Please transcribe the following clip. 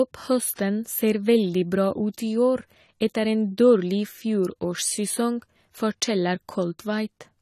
Sopphøsten ser veldig bra ut i år, etter en dårlig fjorårssesong, forteller Kolltveit.